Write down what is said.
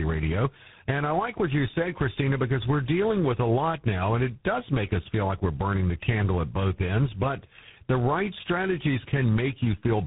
Radio. And I like what you said, Kristina, because we're dealing with a lot now, and it does make us feel like we're burning the candle at both ends. But the right strategies can make you feel